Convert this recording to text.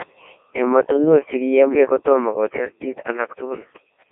Emotunwek chekiyimkee kotomo kocheer tiit alak tukul .